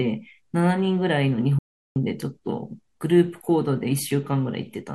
て7人ぐらいの日本人でちょっとグループ行動で1週間ぐらい行ってた